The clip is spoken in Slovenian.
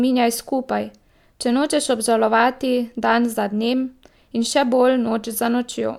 spominjaj skupaj, če nočeš obžalovati dan za dnem in še bolj noč za nočjo.